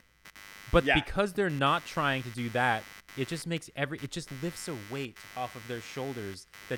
but yeah. because they're not trying to do that, it just makes every it just lifts a weight off of their shoulders that